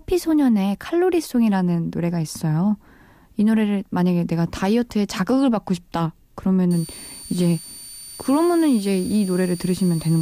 커피 소년의 칼로리송이라는 노래가 있어요. 이 노래를 만약에 내가 다이어트에 자극을 받고 싶다 그러면은 이제 그러면은 이제 이 노래를 들으시면 되는